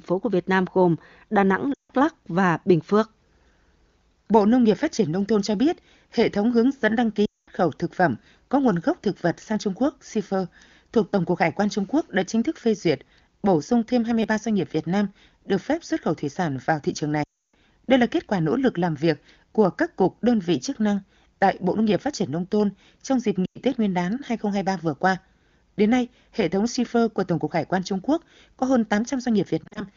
phố của Việt Nam gồm Đà Nẵng, Lắc và Bình Phước. Bộ Nông nghiệp Phát triển Nông thôn cho biết, hệ thống hướng dẫn đăng ký khẩu thực phẩm có nguồn gốc thực vật sang Trung Quốc, CIFER, thuộc Tổng cục Hải quan Trung Quốc đã chính thức phê duyệt, bổ sung thêm 23 doanh nghiệp Việt Nam được phép xuất khẩu thủy sản vào thị trường này đây là kết quả nỗ lực làm việc của các cục đơn vị chức năng tại Bộ Nông nghiệp Phát triển Nông thôn trong dịp nghỉ Tết Nguyên đán 2023 vừa qua. Đến nay, hệ thống shipper của Tổng cục Hải quan Trung Quốc có hơn 800 doanh nghiệp Việt Nam